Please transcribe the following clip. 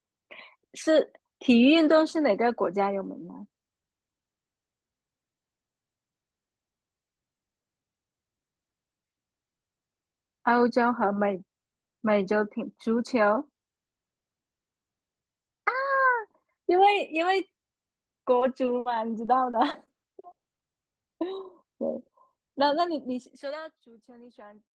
是体育运动是哪个国家有名呢？欧洲和美美洲挺足球。因为因为国足嘛，你知道的。对，那那你你说到足球，你喜欢